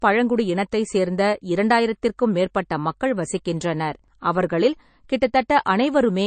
பழங்குடி இனத்தைச் சேர்ந்த இரண்டாயிரத்திற்கும் மேற்பட்ட மக்கள் வசிக்கின்றனர், அவர்களில் கிட்டத்தட்ட அனைவருமே